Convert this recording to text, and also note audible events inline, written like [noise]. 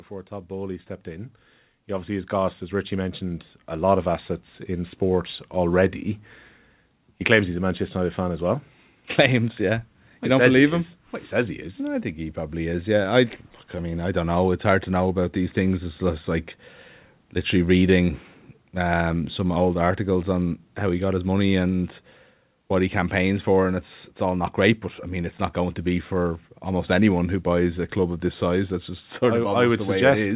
before Todd Boehly stepped in. He obviously has got, as Richie mentioned, a lot of assets in sport already. He claims he's a Manchester United fan as well. [laughs] Claims, yeah. You don't believe him? Well, he says he is. I think he probably is. Yeah. I look, I mean, I don't know. It's hard to know about these things. It's just like literally reading um, some old articles on how he got his money and what he campaigns for, and it's it's all not great. But I mean, it's not going to be for almost anyone who buys a club of this size. That's just sort of I, I would suggest